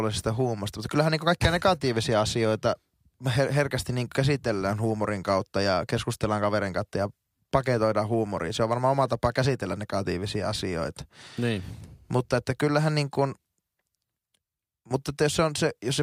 huumosta, mutta kyllähän niin kuin kaikkia negatiivisia asioita her- herkästi niin käsitellään huumorin kautta ja keskustellaan kaverin kautta ja paketoidaan huumoriin. Se on varmaan oma tapa käsitellä negatiivisia asioita. Niin. Mutta että kyllähän niin kuin – mutta jos se, on se, jos se